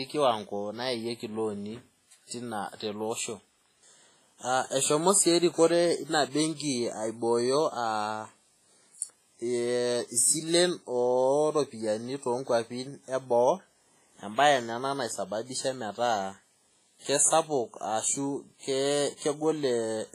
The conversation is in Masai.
kiwango nayayieki loani tiloosho eshomo si erikore inabenki aibooyo silen to kwapi eboo embae naa ina naisababisha metaa kesapu ashu kegol